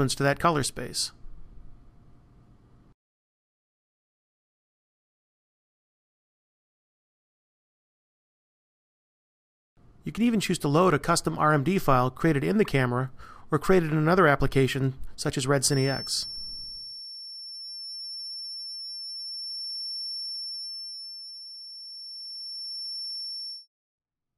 to that color space. You can even choose to load a custom RMD file created in the camera or created in another application such as REDCINE-X.